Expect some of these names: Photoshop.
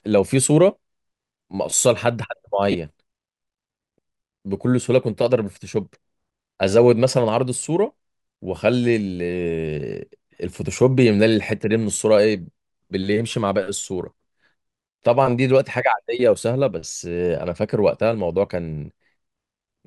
لو في صوره مقصوصه لحد حد معين بكل سهوله كنت اقدر بالفوتوشوب ازود مثلا عرض الصوره واخلي ال- الفوتوشوب يملى لي الحته دي من الصوره ايه باللي يمشي مع باقي الصوره طبعا دي دلوقتي حاجه عاديه وسهله بس آه، انا فاكر وقتها الموضوع كان